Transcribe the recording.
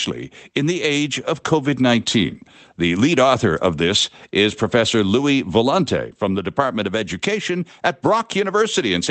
in the age of COVID 19. The lead author of this is Professor Louis Volante from the Department of Education at Brock University in